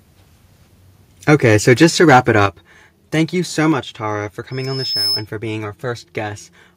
Okay, so just to wrap it up, thank you so much, Tara, for coming on the show and for being our first guest